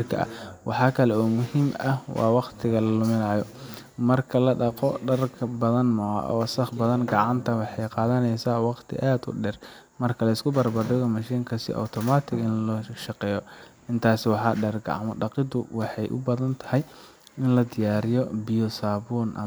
jidhka ah. Wax kale oo muhiim ah waa waqtiga la lumiya. Marka la dhaqo dhar badan ama wasakh badan, gacanta waxay qaadanaysaa waqti aad u dheer marka la barbar dhigo mashiinka oo si otomaatig ah u shaqeeya. Intaas waxaa dheer, gacmo dhaqiddu waxay u baahan tahay in la diyaariyo biyo, saabuun,